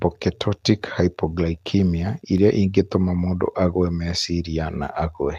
hypoketotic hypoglycemia, iria ingĩtũma mũndũ agũe meciria na agũe.